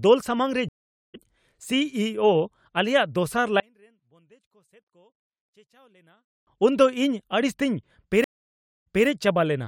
ᱫᱚᱞ ᱥᱟᱢᱟᱝ ᱨᱮ ᱥᱤ ᱤ ᱳ ᱟᱞᱮᱭᱟᱜ ᱫᱚᱥᱟᱨ ᱞᱟᱭᱤᱱ ᱨᱮᱱ ᱵᱚᱱᱫᱮᱡ ᱠᱚ ᱥᱮᱫ ᱠᱚ ᱪᱮᱪᱟᱣ ᱞᱮᱱᱟ ᱩᱱ ᱫᱚ ᱤᱧ ᱟᱹᱲᱤᱥ ᱛᱤᱧ ᱯᱮᱨᱮᱡ ᱪᱟᱵᱟ ᱞᱮᱱᱟ